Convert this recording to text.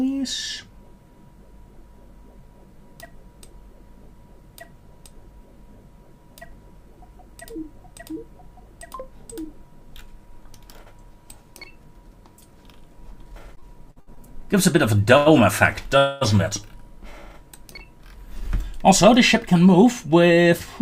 please. Gives a bit of a dome effect, doesn't it? Also, the ship can move with